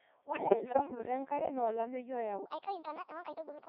ore eleunoto enkare naa olameyu oyau aiyoi intona enkaitubului